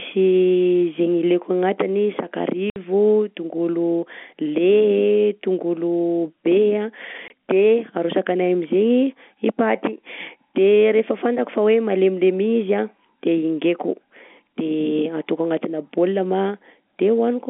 épices maromaro zaho, raha ohatra ma bitibitika de arakaraka an'izany. Aleko ohatra fogna hoe rehefa amina dessert de afangaroko la vanille ohatra nefa rehefa amina ro ndreka koà an poavra ataoko somary hoe